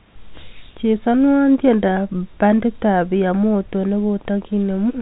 Chesanwon tyendab banditab yamoto negotigenemu